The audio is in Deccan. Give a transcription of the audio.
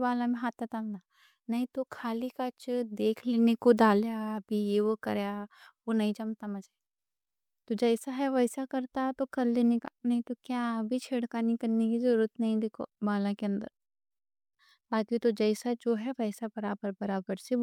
بال میں ہاتھا تھانگنا نہیں، تو کھالی کچھ دیکھ لینے کوں ڈالیا بھی یہ وہ کریا، تو جیسا ہے ویسا کرتا۔ تو کھالی لینے کا، نہیں تو کیا بھی چھڑکانی کرنے کی ضرورت نہیں، دیکھو بال کے اندر، باقی تو جیسا جو ہے، ویسا برابر برابر سے